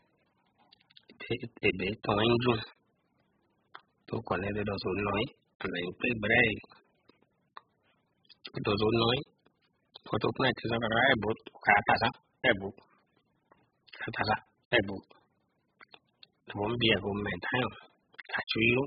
Abe toon nju, teh do so noor do so noor kra abo ah ta san ebo, ta san to bo mbie bey mentayoor ka chuey